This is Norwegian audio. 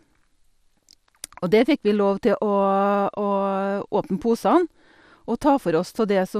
Og det fikk vi lov til, å å åpne posene og ta for oss tå det